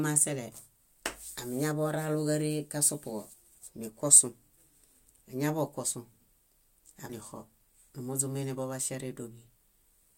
amiñaḃoraloġaree kasupuġo, nikuosu. Añaḃokuosu, aḃanixo, númuźumuiniboḃaŝiaredoḃi.